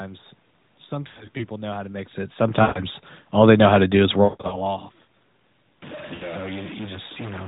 sometimes people know how to mix it. Sometimes all they know how to do is roll it all off. yeah. so you you just, you know,